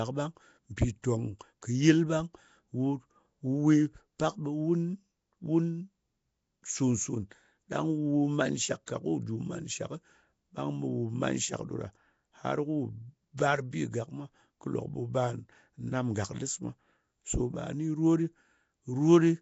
ɓang. Mpì toǹg kɨ yɨl ɓang. Wu, wu we pak ɓe wun, wun sòn sòn, ɗang wu man shak ka ku jù man shakɨ, ɓang ɓe wu man shak ɗo ɗa. Har ku bar bi gak mwa, ku lok, ɓu bar nam gaklɨs mwa. So ɓa ni rot ɗɨ, rot ɗɨ,